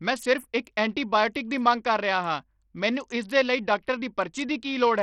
ਮੈਂ ਸਿਰਫ਼ ਇੱਕ ਐਂਟੀਬਾਇਓਟਿਕ ਦੀ ਮੰਗ ਕਰ ਰਿਹਾ ਹਾਂ! ਮੈਨੂੰ ਇਸ ਦੇ ਲਈ ਡਾਕਟਰ ਦੀ ਪਰਚੀ ਦੀ ਕੀ ਲੋੜ